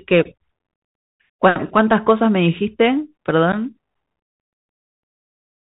que, ¿cuá- ¿cuántas cosas me dijiste? Perdón.